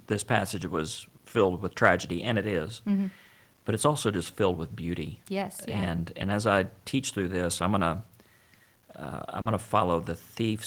this passage was filled with tragedy, and it is, mm-hmm. but it's also just filled with beauty. Yes. Yeah. And and as I teach through this, I'm gonna uh, I'm gonna follow the thief's